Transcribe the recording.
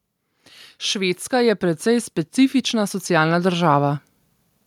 Švedska je precej specifična socialna država.